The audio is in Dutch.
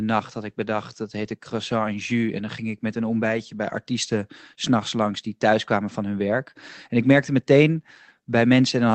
nacht, had ik bedacht, dat heette croissant en jus. En dan ging ik met een ontbijtje bij artiesten s'nachts langs die thuis kwamen van hun werk. En ik merkte meteen bij mensen en dan